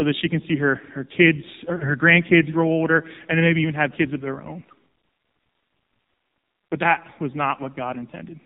that she can see her, her kids or grandkids grow older and maybe even have kids of their own. But that was not what God intended.